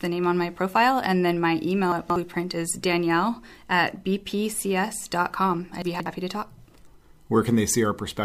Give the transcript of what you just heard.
the name on my profile, and then my email at Blueprint is danielle at bpcs.com. I'd be happy to talk. Where can they see our perspective